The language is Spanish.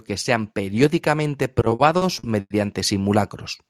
que sean periódicamente probados mediante simulacros.